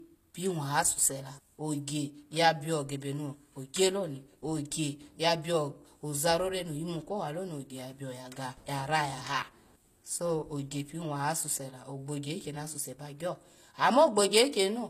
Pini waha asuse ogya ya biagebe no gya lo ni, ogya ya bia ozarora no yimu ko halo ni ogya ya bio yara yaha, so ogya pini waha asuse la, ogbo gya ikyeni asuse ba gyo, amo gbo gya ikyeni lo